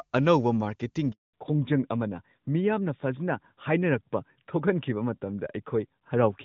ꯑꯅꯧꯕ ꯃꯥꯔꯀꯦꯇꯤꯡꯒꯤ ꯈꯣꯡꯖꯪ ꯑꯃꯅ ꯃꯤꯌꯥꯝꯅ ꯐꯖꯅ ꯍꯥꯏꯅꯔꯛꯄ ꯊꯣꯛꯍꯟꯈꯤꯕ ꯃꯇꯝꯗ ꯑꯩꯈꯣꯏ ꯍꯔꯥꯎꯈꯤ